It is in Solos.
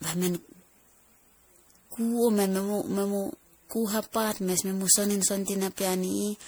Bai men ku omen, men mu- men mu ku hapat mes. Men u son in son tin napean i ih,